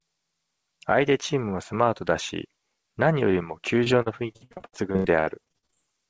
相手チームもスマートだし、何よりも、球場の雰囲気が抜群である。